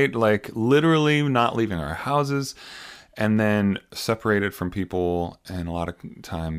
like literally not leaving our houses and then separated from people and a lot of times